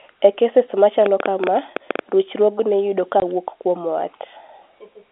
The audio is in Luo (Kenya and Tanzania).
e keses machalo kama, ruchruogni iyudo kawuok kuom wat